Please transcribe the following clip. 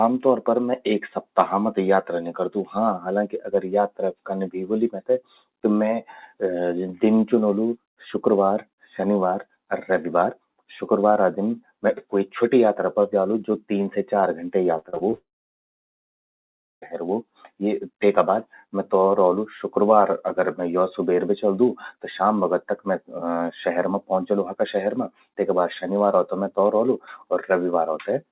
आमतौर पर मैं त एक सप्ताह मां यात्रा नि करदू हां हालंकि अगर यात्रा कन भि व्होलि मेते त मैं दिन चुनोलु शुक्रवार शनिवार, रविवार। शुक्रवारा दिन मैं क्वे छ्वोटि यात्रा पर जालु, स्वो तीन से चार घंटे यात्रा व्हो। शहर व्हो। तेका बाद मैं तौ रोलू, शुक्रवार अगर मैं सुबेर बे चलदू, त शाम बगत तक मैं शहर मां पौंछ जलु, हका शहर मां। तेका बाद शनिवारो ते मैं तो रौलू अर रविवारो तो